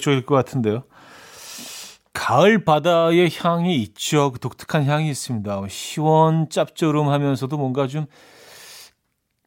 매력적일 것 같은데요. 가을 바다의 향이 있죠. 그 독특한 향이 있습니다. 시원 짭조름하면서도 뭔가 좀